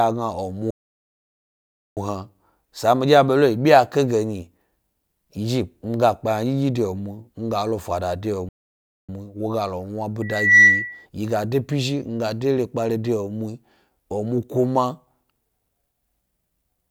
a gna emu, sa middye a belo yi byi alle ge. Emu kuma